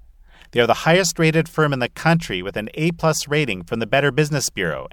They are the highest rated firm in the country with an A plus rating from the Better Business Bureau